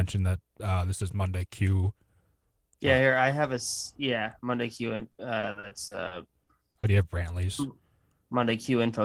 mention that uh, this is Monday Q. Yeah, uh, here I have a yeah Monday Q. and uh, that's uh, oh, do you have Brentley's hmm. Monday Q info?